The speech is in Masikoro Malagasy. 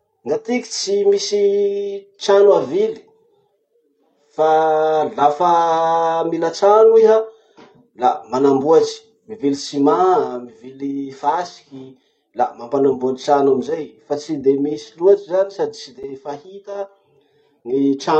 gn'atiky tsy misy tany avily. Fa lafa mila trano iha, la manamboatry. Mivily ciments, mivily fasiky, la mampanamboatry trano amizay. Fa tsy de misy loatry zany sady tsy de fahita ny